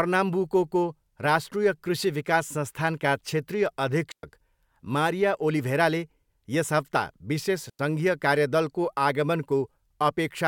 पर्नाम्बुकोको राष्ट्रिय कृषि विकास संस्थानका क्षेत्रीय अधीक्षक, मारिया ओलिभेराले यस हप्ता विशेष सङ्घीय कार्य दलको आगमनको अपेक्षा